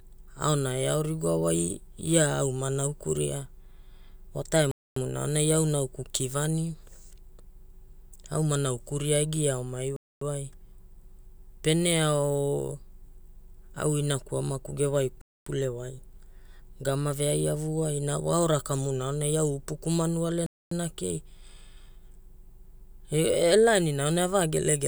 aona eaorigoawai ia au manaukuria wa taimuna aonai au nauku kivani, au manaukuria egia aomaiwai. Pene ao au Inaku Amaku gewaikulewai gama veaiavuwai na waora kamuna aonai au Upuku manualena kei. Na elaanina aonai avaagelegeleana